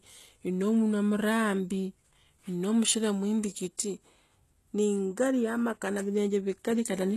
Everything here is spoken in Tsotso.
el na msawa murambi, eli no mushira msimbikiti ne engali yamakana kata bilengi